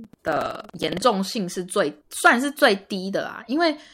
的严重性是最算是最低的啦。因为